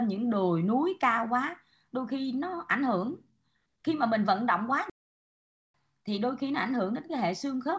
những đồi núi cao quá. Đôi khi nó ảnh hưởng khi mà mình vận động quá thì đôi khi nó ảnh hưởng đến cái hệ xương khớp